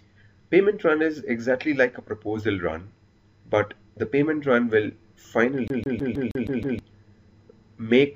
Payment run is exactly like a proposal run, but the payment run will finally make